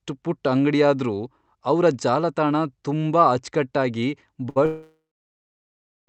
ಪುಟ್ಟ್ ಅಂಗ್ಡಿಯಾದ್ರೂ ಅವ್ರ ಜಾಲತಾಣ ತುಂಬಾ ಅಚ್ಕಟ್ಟಾಗಿ,